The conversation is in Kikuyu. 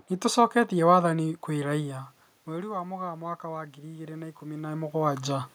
Nitũcoketie wathani kwĩ raia, mweri wa Mũgaa mwaka wa ngiri igĩrĩ na ikũmi na mũgwanja